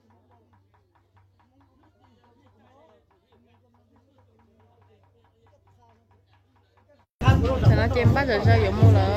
thì nó chém bắt rồi sử dụng mua là